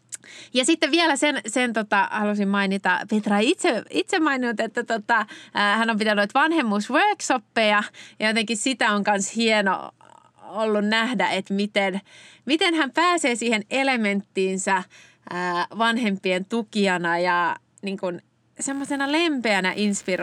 ja sitten vielä sen, sen tota, halusin mainita, Petra itse, itse maininnut, että tota, äh, hän on pitänyt vanhemmuusworkshoppeja ja jotenkin sitä on myös hieno ollut nähdä, että miten, miten hän pääsee siihen elementtiinsä äh, vanhempien tukijana ja niin kuin, semmoisena lempeänä inspiroijana